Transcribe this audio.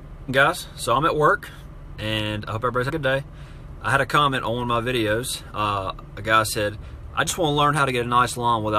guys, so I'm at work and I hope everybody's good day. I had a comment on one of my videos. Uh, a guy said, I just want to learn how to get a nice lawn without